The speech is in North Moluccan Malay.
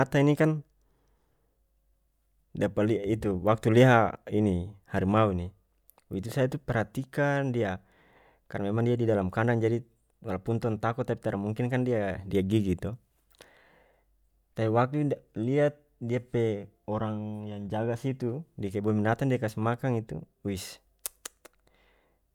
binatang ini kan dapalia itu waktu lia ini harimau ini itu saya tu perhatikan dia kan dia memang didalam kandang jadi walaupun tong tako tapi tara mungkin kan dia-dia gigi to waktu liat dia pe orang yang jaga situ di kebun binatang dia kas makan itu wish